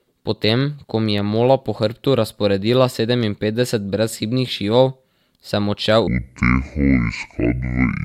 Potem ko mi je Mola po hrbtu razporedila sedeminpetdeset brezhibnih šivov, sem odšel uteho iskat v